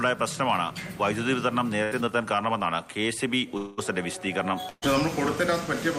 പ്രശ്നമാണ് വൈദ്യുതി വിതരണം നേരത്തെ നിർത്താൻ കാരണമെന്നാണ് കെ എസ് ബി ഉദ്യോഗസ്ഥന്റെ വിശദീകരണം നമ്മൾ കൊടുത്തതിനകത്ത് പറ്റിയ